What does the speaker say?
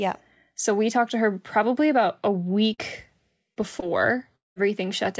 yeah. So we talked to her probably about a week before everything shut